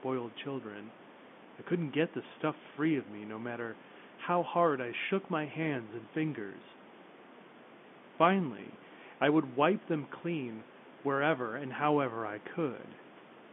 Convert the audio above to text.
spoiled children. I couldn't get the stuff free of me no matter how hard I shook my hands and fingers. Finally, I would wipe them clean wherever and however I could,